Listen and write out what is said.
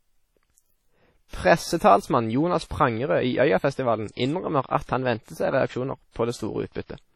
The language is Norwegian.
Pressetalsmann Jonas Prangerød i Øyafestivalen innrømmer at han ventet seg reaksjoner på det store utbyttet.